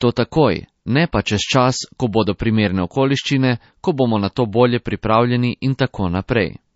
to takoj, ne pa čez čas, ko bodo primerne okoliščine, ko bomo na to bolje pripravljeni in tako naprej.